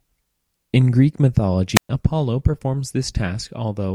In Greek mythology, Apollo performs this task, although